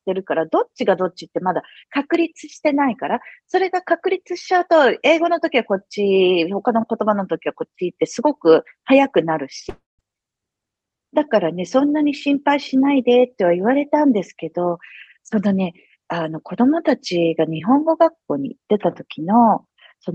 てるから、どっちがどっちってまだ確立してないから、それが確立しちゃうと、英語の時はこっち、他の言葉の時はこっちってすごく早くなるし、だからね、そんなに心配しないでっては言われたんですけど、そのね、あの子供たちが日本語学校に行ってた時の、そ